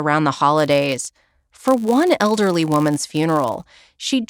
around the holidays. For one elderly woman's funeral, she